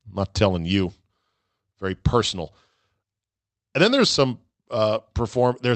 I'm not telling you. Very personal. And then there's some uh, perform. There's